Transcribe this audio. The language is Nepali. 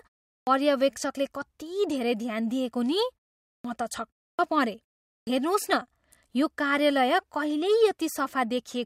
पर्यवेक्षकले कति धेरै ध्यान दिएको नि! म त छक्क परेँ। हेर्नुहोस् न, यो कार्यालय कहिल्यै यति सफा देखिएको